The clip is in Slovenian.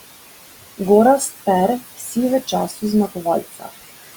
Gorazd Per, vsi v času zmagovalca.